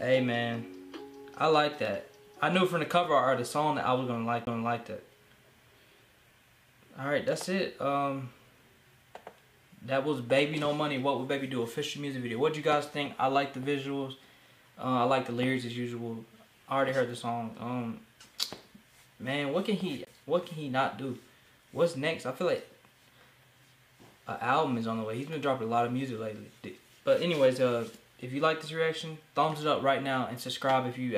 Hey man, I like that. I knew from the cover art of the song that I was gonna like that. Alright, that's it. Um, that was Baby No Money. What would Baby do? Official music video. What do you guys think? I like the visuals. Uh, I like the lyrics as usual. I already heard the song. Um, man, what can he, what can he not do? What's next? I feel like an album is on the way. He's been dropping a lot of music lately. But anyways, uh, if you like this reaction, thumbs it up right now and subscribe if you